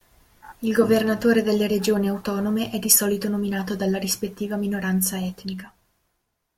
Il governatore delle regioni autonome è di solito nominato dalla rispettiva minoranza etnica.